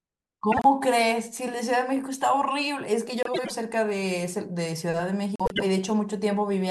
¿Cómo crees? Si la Ciudad de México está horrible. Es que yo vivo cerca de, ce- de Ciudad de México y de hecho mucho tiempo viví